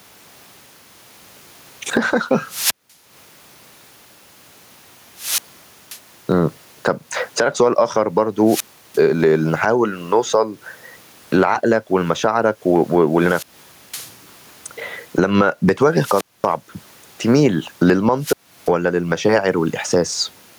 امم طب اسالك سؤال اخر برضو لل... نحاول نوصل لعقلك ولمشاعرك و... و... لما بتواجه تميل للمنطق ولا للمشاعر والاحساس